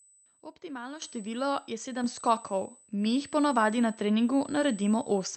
Optimalno število je sedem skokov, mi jih po navadi na treningu naredimo osem.